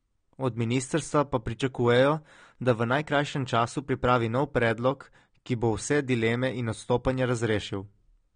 Od ministrstva pa pričakujejo, da v najkrajšem času pripravi nov predlog, ki bo vse dileme in odstopanja razrešil.